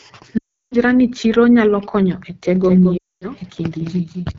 Napuonjra ni chiro nyalo konyo etego ng`iyo ekind ji.